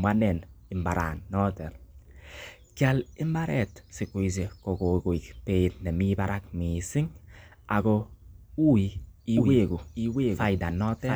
igombwanen mbaranotet. Keal mbaret siku hizi ko kogoik beit nemi barak mising ago uiy iwegu faida notet